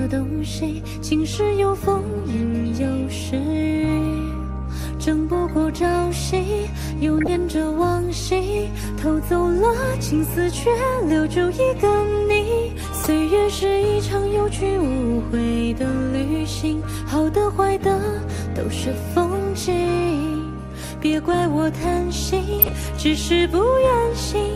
东西，晴时有风，阴有时雨，争不过朝夕，又念着往昔，偷走了青丝，却留住一个你。岁月是一场有去无回的旅行，好的坏的都是风景。别怪我贪心，只是不愿醒，